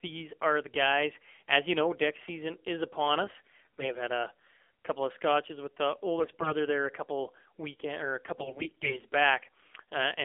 These are the guys. As you know, deck season is upon us. May have had a couple of scotches with the oldest brother there a couple weekend or a couple weekdays back, uh,